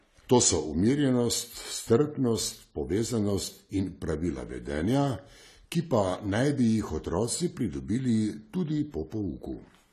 To so umirjenost, strpnost, povezanost in pravila vedenja, ki pa naj bi jih otroci pridobili tudi po pouku.